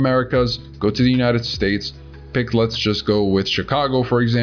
Americas, go to the United States, pick, let's just go with Chicago, for